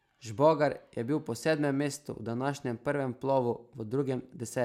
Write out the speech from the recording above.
Žbogar je bil po sedmem mestu v današnjem prvem plovu v drugem